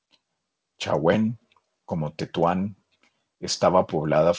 Chauen, como Tetuán, estaba poblada